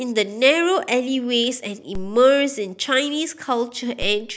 in the narrow alleyways and immerse in Chinese culture and